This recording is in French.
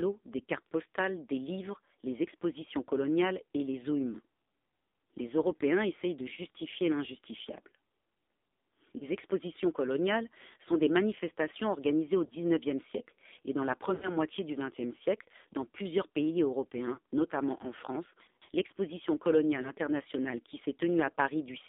des cartes postales, des livres, les expositions coloniales et les zoos humains. Les Européens essayent de justifier l'injustifiable. Les expositions coloniales sont des manifestations organisées au XIXe siècle et dans la première moitié du XXe siècle dans plusieurs pays européens, notamment en France. L'exposition coloniale internationale qui s'est tenue à Paris du